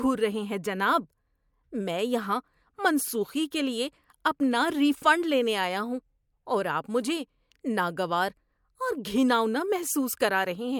گھور رہے ہیں جناب؟ میں یہاں منسوخی کے لیے اپنا ری فنڈ لینے آیا ہوں اور آپ مجھے ناگوار اور گھناؤنا محسوس کرا رہے